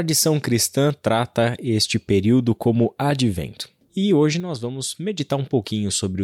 tradição cristã trata este período como Advento. E hoje nós vamos meditar um pouquinho sobre